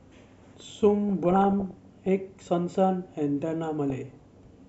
Suu Balm Ego Sunsense and Dermale